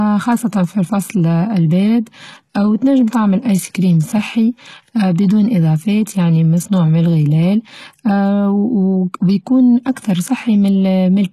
خاصة في فصل البيد، أو تنچم تعمل آيس كريم صحي آآ بدون إضافات يعني مصنوع من الغلال آآ وبيكون أكثر صحي من